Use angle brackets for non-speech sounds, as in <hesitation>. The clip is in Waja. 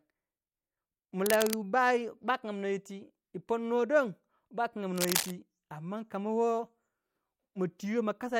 <hesitation> mla wu bai ba kingam no yiti yi pong nou don ba kingam nuwei yiti am man koma wo matwi wei ma kasa